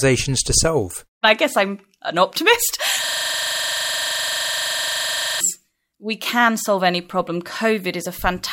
organizations to solve i guess i'm an optimist race we can solve any problem. COVID is a